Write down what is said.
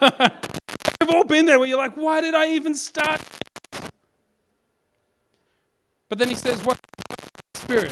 but all been there where you're like, why did I even start But then